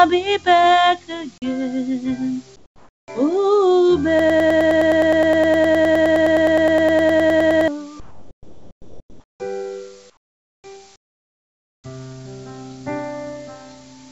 be back again. Oh,